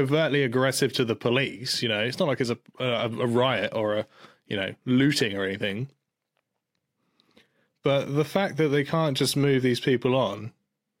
overtly aggressive to the police, you know, it's not like it's a a, a riot or a you know looting or anything. But the fact that they can't just move these people on.